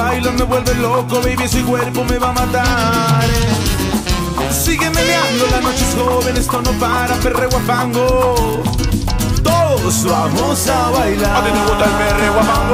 bailas me vuelve loco, baby, ese cuerpo me va a matar. Sigue meando la noche es joven, esto no para, Perre Guapango Todo Todos vamos a bailar. A ti te gusta el Perre a